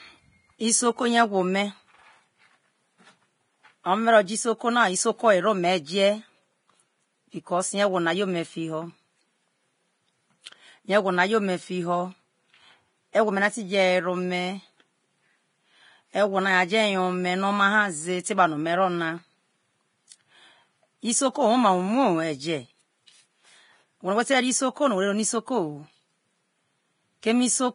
Isoko yo egwo̱ me̱, aware no me ro je̱ isoko na ho because yo̱ egwo a yeome fiho yo̱ legwo me na te weve ome, e̱gwo̱ ome no oma̱ha me ro̱ng je yo a je yo ome ze te épano̱ isoko woma ho̱ umuoho̱ evao eje, whe rue no whe te na isoko no whe ta no isoko ho, keme isoke